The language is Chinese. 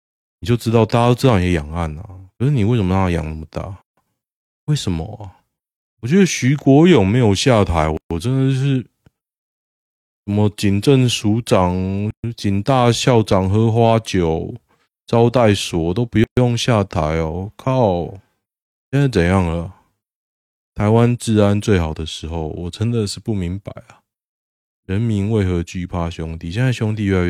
你就知道大家都知道你养案啊。可是你为什么让他养那么大？为什么啊？我觉得徐国勇没有下台，我真的是什么警政署长、警大校长喝花酒、招待所都不用下台哦！靠，现在怎样了？台湾治安最好的时候，我真的是不明白啊！人民为何惧怕兄弟？现在兄弟越来越